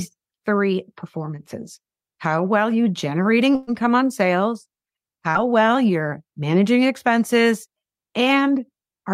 three performances how well you're generating income on sales, how well you're managing expenses, and are